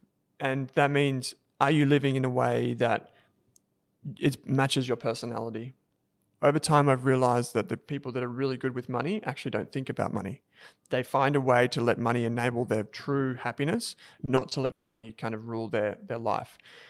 And that means, are you living in a way that it matches your personality? over time, I've realized that the people that are really good with money actually don't think about money. They find a way to let money enable their true happiness, not to let kind of rule their, their life.